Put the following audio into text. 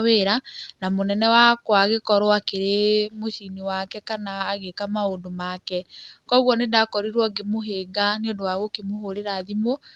wĩra, na mũnene wakwa agĩkorwo akĩrĩ mũciĩ-inĩ wake kana agĩka maũndũ make, koguo nĩndakorirwo ngĩmũhĩnga, nĩũndũ wa gũkĩmũhũrĩra thimũ,